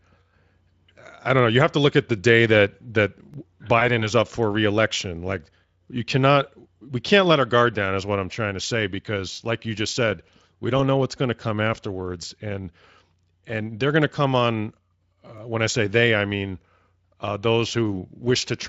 I don't know. You have to look at the day that that Biden is up for reelection. Like you cannot, we can't let our guard down, is what I'm trying to say. Because like you just said, we don't know what's going to come afterwards, and and they're going to come on. Uh, when I say they, I mean uh, those who wish to